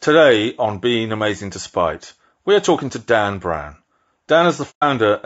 Today, on Being Amazing Despite, we are talking to Dan Brown. Dan is the founder